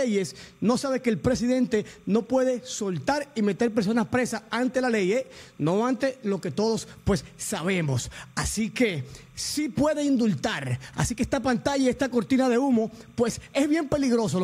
leyes no sabe que el presidente no puede soltar y meter personas presas ante la ley, ¿eh? no ante lo que todos pues sabemos. Así que sí puede indultar. Así que esta pantalla, esta cortina de humo, pues es bien peligroso lo